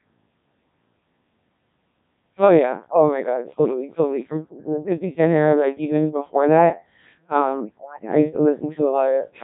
Oh yeah. Oh my God. Totally, totally. From the 50 Cent era, like even before that, um, I, I used to listen to a lot of